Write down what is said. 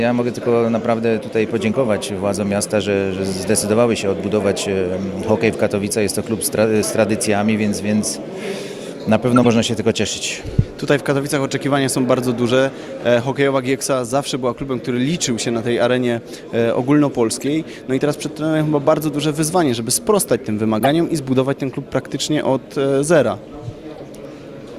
ja mogę tylko naprawdę tutaj podziękować władzom miasta, że, że zdecydowały się odbudować e, hokej w Katowicach. Jest to klub z, tra z tradycjami, więc, więc na pewno można się tylko cieszyć. Tutaj w Katowicach oczekiwania są bardzo duże. E, hokejowa Gieksa zawsze była klubem, który liczył się na tej arenie e, ogólnopolskiej. No i teraz przed trenerem chyba bardzo duże wyzwanie, żeby sprostać tym wymaganiom i zbudować ten klub praktycznie od zera.